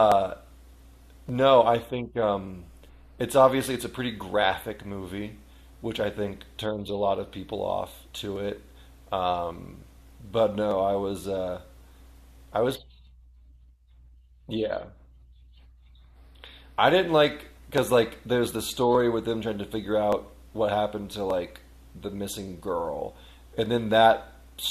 uh, no, I think um, it's obviously it's a pretty graphic movie, which I think turns a lot of people off to it. Um, but no, I was. Uh, I was. Yeah. I didn't like because like there's the story with them trying to figure out what happened to like the missing girl, and then that